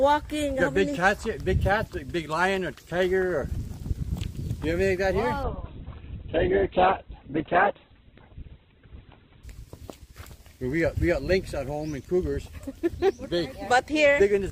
walking. You got big many? cats here? Big cats? Big lion or tiger? Or... Do you have anything like that Whoa. here? Tiger, cat, big cat. We got we got lynx at home and cougars. big, but here bigger than his